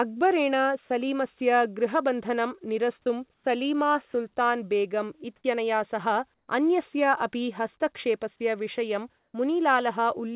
अक्बरेण सलीमस्य गृहबन्धनं निरस्तुं सलीमा सुल्तान बेगम् इत्यनया सह अन्यस्य अपि हस्तक्षेपस्य विषयं मुनिलालः